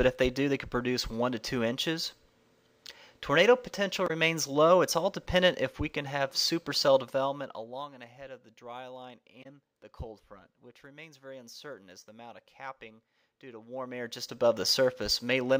if they do, they could produce one to two inches. Tornado potential remains low. It's all dependent if we can have supercell development along and ahead of the dry line and the cold front, which remains very uncertain as the amount of capping due to warm air just above the surface may limit